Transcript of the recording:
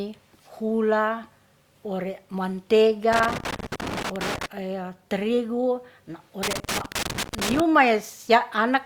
hula ore mantega, ore terigu, na ore nayumaes sia anak